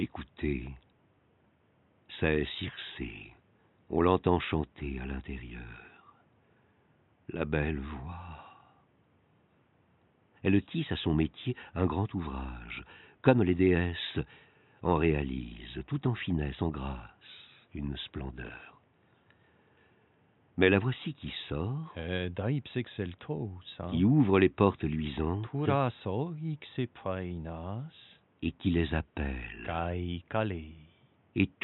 Écoutez, c'est Circé, on l'entend chanter à l'intérieur. La belle voix. Elle tisse à son métier un grand ouvrage, comme les déesses en réalisent, tout en finesse, en grâce, une splendeur. Mais la voici qui sort, euh, qui ouvre les portes luisantes, et qui les appelle. Et